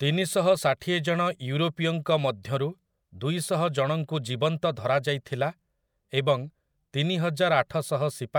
ତିନିଶହଷାଠିଏ ଜଣ ୟୁରୋପୀୟଙ୍କ ମଧ୍ୟରୁ ଦୁଇଶହ ଜଣଙ୍କୁ ଜୀବନ୍ତ ଧରାଯାଇଥିଲା ଏବଂ ତିନିହଜାରଆଠଶହ ସିପାହୀ